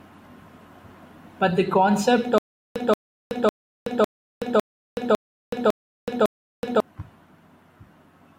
But the concept